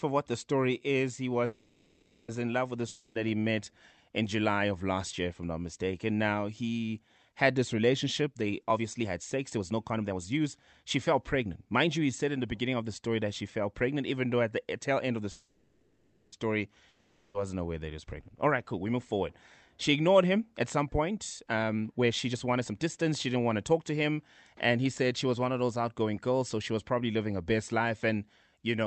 of what the story is, he was in love with this that he met in July of last year, if I'm not mistaken. Now, he had this relationship. They obviously had sex. There was no condom that was used. She fell pregnant. Mind you, he said in the beginning of the story that she fell pregnant, even though at the tail end of the story, wasn't aware that he was pregnant. All right, cool. We move forward she ignored him at some point um, where she just wanted some distance. She didn't want to talk to him. And he said she was one of those outgoing girls, so she was probably living her best life. And, you